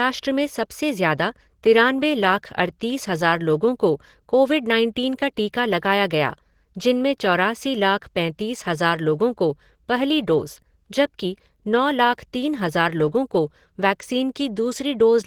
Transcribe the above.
महाराष्ट्र में सबसे ज़्यादा तिरानबे लाख अड़तीस हज़ार लोगों को कोविड नाइनटीन का टीका लगाया गया जिनमें चौरासी लाख पैंतीस हज़ार लोगों को पहली डोज़ जबकि नौ लाख तीन हज़ार लोगों को वैक्सीन की दूसरी डोज़